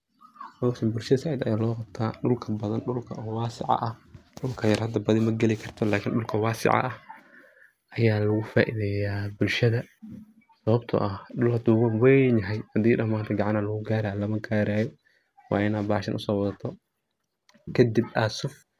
Howshan bulshadha saiit aya lowqabta dulka badhaan dulka oo wasaaci aah dulka yaar hada magali karto lakin dulka waasaci ah aya loo faiidheya bulshadha sababto ah duul haduu weynin yahay hadii ladaha manta gacan aa lugu gaara lamagari karo waina bashaan usowadgata kadiib aa saf o